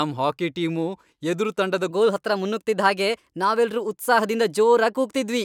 ನಮ್ hockey team ಎದ್ರು ತಂಡದ್ ಗೋಲ್ ಹತ್ರ ಮುನ್ನುಗ್ತಿದ್ದ್ ಹಾಗೆ ನಾವೆಲ್ರೂ ಉತ್ಸಾಹ್ದಿಂದ ಜೋರಾಗ್ ಕೂಗ್ತಿದ್ವಿ.